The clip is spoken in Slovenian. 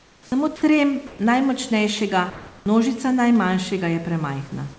Samo trem najmočnejšega, nožica najmanjšega je premajhna.